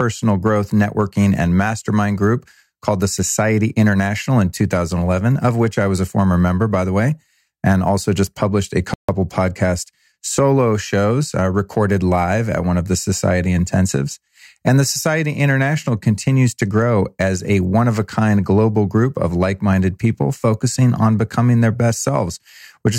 personal growth networking and mastermind group called the Society International in 2011, of which I was a former member, by the way, and also just published a couple podcast solo shows uh, recorded live at one of the Society Intensives. And the Society International continues to grow as a one of a kind global group of like minded people focusing on becoming their best selves, which is